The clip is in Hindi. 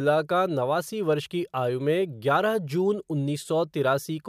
बिड़ला का नवासी वर्ष की आयु में ग्यारह जून उन्नीस सौ तिरासी